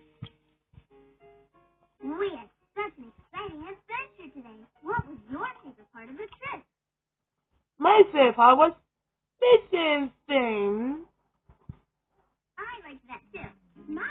Myself, I was missing things. I that too. My